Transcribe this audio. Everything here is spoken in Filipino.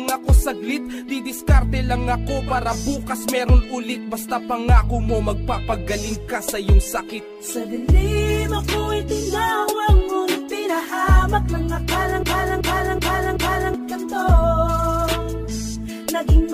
ako saglit Didiskarte lang ako para bukas meron ulit Basta pangako mo magpapagaling ka sa iyong sakit Sa dilim ako'y tinawag mo Pinahamak ng akalang ganito? Naging